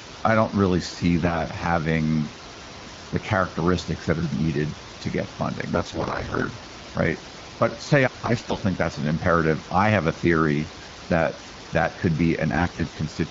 I don't really see that having the characteristics that are needed to get funding. That's what I heard, right? But say I still think that's an imperative. I have a theory that that could be an active